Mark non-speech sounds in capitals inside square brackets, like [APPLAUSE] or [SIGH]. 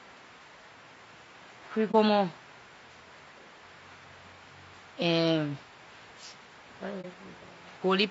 cucumber, and [HESITATION] golden